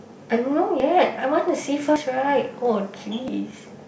I don't know yet I want to see first right oh geez